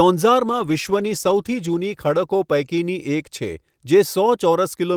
ક્યોંઝારમાં વિશ્વની સૌથી જૂની ખડકો પૈકીની એક છે, જે સો ચોરસ કિમી